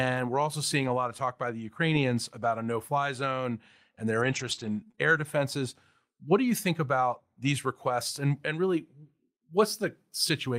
And we're also seeing a lot of talk by the Ukrainians about a no fly zone and their interest in air defenses. What do you think about these requests? And, and really, what's the situation